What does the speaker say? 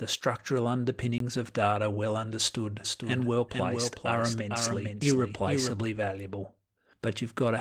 The structural underpinnings of data, well understood and well placed, are immensely, irreplaceably valuable. But you've got to